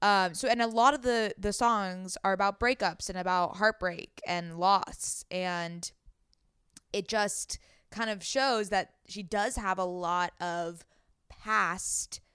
um, so and a lot of the the songs are about breakups and about heartbreak and loss, and it just kind of shows that she does have a lot of past